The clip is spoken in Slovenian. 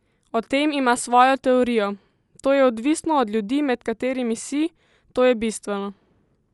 O tem ima svojo teorijo: "To je odvisno od ljudi, med katerimi si, to je bistveno.